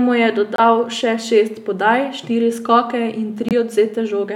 je dodal še šest podaj, štiri skoke in tri odvzete žoge.